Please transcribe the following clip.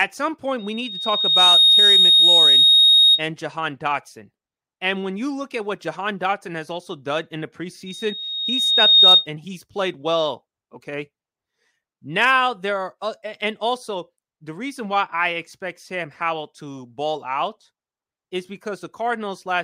At some point, we need to talk about Terry McLaurin and Jahan Dotson. And when you look at what Jahan Dotson has also done in the preseason, he stepped up and he's played well. Okay. Now there are, uh, and also the reason why I expect Sam Howell to ball out is because the Cardinals last